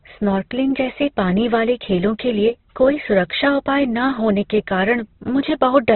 snorkelling जैसे पानी वाले खेलों के लिए कोई सुरक्षा उपाय न होने के कारण मुझे बहुत डर